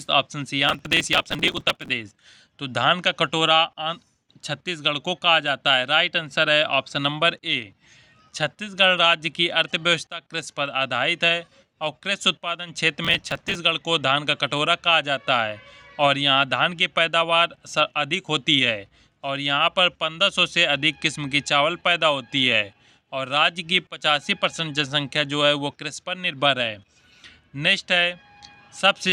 option C Andhra Pradesh या option D Uttar प्रदेश तो धान का कटोरा छत्तीसगढ़ को कहा जाता है राइट आंसर है ऑप्शन नंबर ए छत्तीसगढ़ राज्य की अर्थव्यवस्था कृषि पर आधारित है और कृषि उत्पादन क्षेत्र में छत्तीसगढ़ को धान का कटोरा कहा जाता है और यहाँ धान की पैदावार अधिक होती है और यहाँ पर पंद्रह से अधिक किस्म की चावल पैदा होती है और राज्य की पचासी परसेंट जनसंख्या जो है वो कृषि पर निर्भर है नेक्स्ट है सबसे